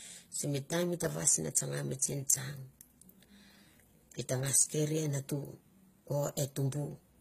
simi taim e ta vais nge tsanga mi tsingtsang i ta ngas keri e natu o e tubu